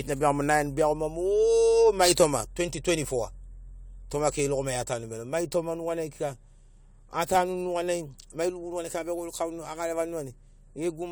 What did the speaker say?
eight be iagoma two thousand nine na be iagoma mo mai toma twenty twenty four toma kekei logo mai atanuni bena mai toma nuganai kika atanuni nuganai mai rubu nuganai kika avegorikauni agarevani nuganai gegu